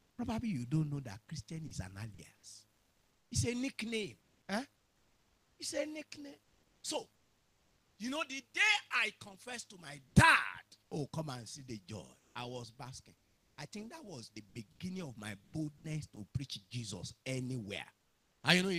Probably you don't know that Christian is an alias. It's a nickname. Huh? It's a nickname. So, you know, the day I confessed to my dad, oh, come and see the joy. I was basking. I think that was the beginning of my boldness to preach Jesus anywhere. And you know, he,